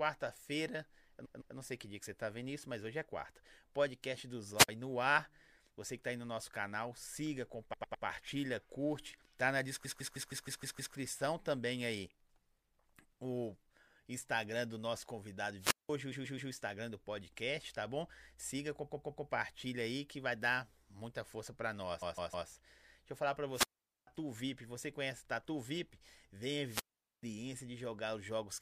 Quarta-feira, eu não sei que dia que você tá vendo isso, mas hoje é quarta. Podcast do Zói no ar. Você que tá aí no nosso canal, siga, compartilha, curte. Tá na descrição também aí o Instagram do nosso convidado hoje, o Instagram do podcast, tá bom? Siga, compartilha aí que vai dar muita força para nós. Deixa eu falar para Tatu VIP. Você conhece Tatu VIP? Venha experiência de jogar os jogos